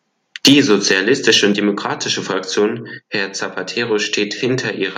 Die Sozialistische und Demokratische Fraktion, Herr Zapatero, steht hinter Ihrer